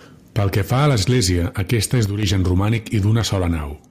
Pel que fa a l'església, aquesta és d'origen romànic i d'una sola nau.